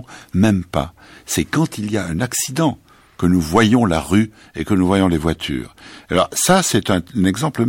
même pas. C'est quand il y a un accident que nous voyons la rue et que nous voyons les voitures. Alors ça, c'est un, exemple